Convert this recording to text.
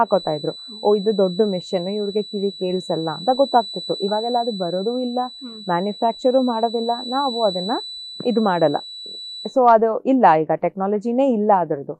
ಹಾಕೋತಾ ಇದ್ರು ಓ ಇದು ದೊಡ್ಡ ಮೆಷಿನ್ ಇವ್ರಿಗೆ ಕಿವಿ ಕೇಳಿಸಲ್ಲ ಅಂತ ಗೊತ್ತಾಗ್ತಿತ್ತು ಇವಾಗೆಲ್ಲ ಅದು ಬರೋದು ಇಲ್ಲ ಮ್ಯಾನುಫ್ಯಾಕ್ಚರು ಮಾಡೋದಿಲ್ಲ ನಾವು ಅದನ್ನ ಇದು ಮಾಡಲ್ಲ ಸೊ ಅದು ಇಲ್ಲ ಈಗ ಟೆಕ್ನಾಲಜಿನೇ ಇಲ್ಲ ಅದರದ್ದು